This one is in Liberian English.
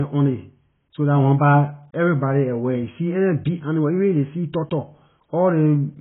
dem on it so dah one pah everybody aware you see any big animal even ley sea turtle all ley